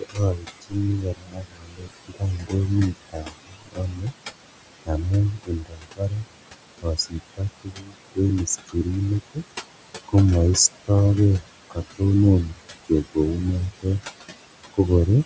oibjini koraa ok olenjini ngwan tomi tabu amun indobore osipto tuguk en iscreenit komoistokee kotonon kityok kounotet kokor ii